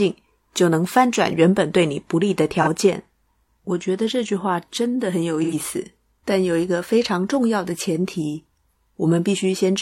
境，就能翻转原本对你不利的条件。我觉得这句话真的很有意思，但有一个非常重要的前提：我们必须先知